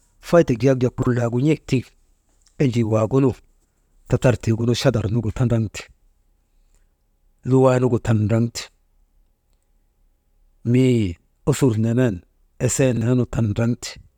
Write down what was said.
faydek yak kullagu n̰ek tiŋ enjii waagunu, tatartiigunu chadar nugu tandaŋte, luwaa nugu tandraŋte, mii osur nenen esee neenu tandrŋte,